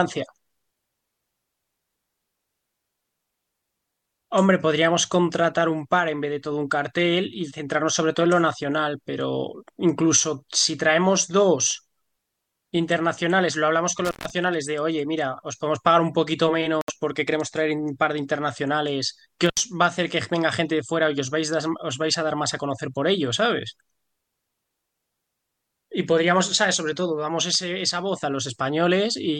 Francia. Hombre, podríamos contratar un par en vez de todo un cartel y centrarnos sobre todo en lo nacional, pero incluso si traemos dos Internacionales, lo hablamos con nacionales de, oye, mira, os podemos pagar un poquito menos porque queremos traer un par de internacionales que os va a hacer que venga gente de fuera y os vais, das- os vais a dar más a conocer por ello, ¿sabes? Y podríamos, ¿sabes? Sobre todo, damos ese- esa voz a los españoles